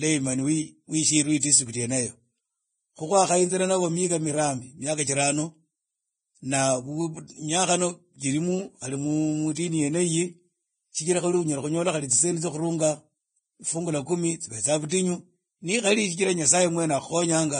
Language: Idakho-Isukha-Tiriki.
layman wi ishiru idistrct yene eyo khu khwakhaynzira nabo emihikha jirhano na jinyakhano jirimu jirimu dini yene iyi tsijira khali unyala khunyola tsisendi tsyo khurunga fungu la kumi tsivetsa tsindinyu nikhari jigira nyasaye mwene akhukhonyanga